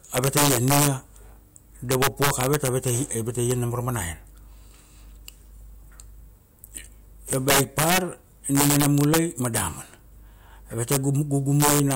ave ta iania, da vapuak avet, ave ta, ave ta ian nam ra mana en. Io bea ipar, ningene mulai ma damana. Ave ta gu-gugu muai na